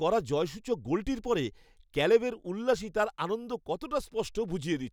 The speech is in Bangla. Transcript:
করা জয়সূচক গোলটির পরে, ক্যালেবের উল্লাসই তার আনন্দ কতটা স্পষ্ট বুঝিয়ে